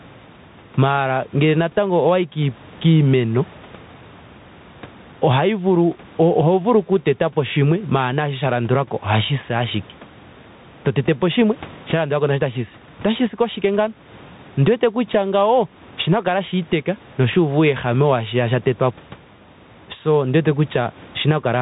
maara ngele natango owayi kii- kiimeno ohayi vulu oho vulu oku teta po shimwe. maara naashi sha landulako ohashi si ashike. To tete po shimwe. shi sha landulako nasho tashi si. Otashi si koshike ngawo? Ondi wete kutya ngawo oshina oku kala shiiteka noshuuvu uuwehame waashiya sha tetwa po. So ondi wete kutya oshina oku kala